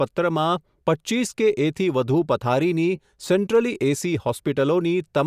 અંદાજપત્રમાં, પચ્ચીસ કે એથી વધુ પથારીની, સેન્ટ્રલી એસી હોસ્પિટલોની,